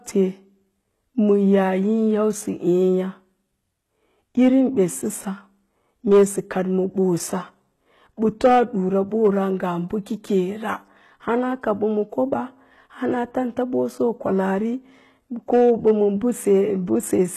ma yaa yin yausə ééyá irin ɓetsəsa mee sə kaɗ ma ɓosa ɓə toa ɗuraɓora maa bəkakera hana ka bəma ko ɓaa, hana tantəɓots kwalaari ko mee yi mbə sese mbə sese